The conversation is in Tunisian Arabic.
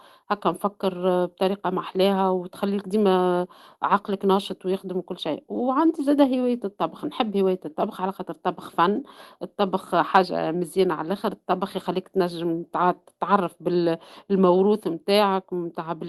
هكا نفكر بطريقة ديما محلاها ، وتخليك ديما عقلك ناشط ويخدم وكل شيء ، وعندي زادة هواية الطبخ ، نحب هواية الطبخ على خاطر الطبخ فن ، الطبخ حاجة مزيانة علخر ، الطبخ يخليك تنجم تعرف بالموروث نتاعك ونتاع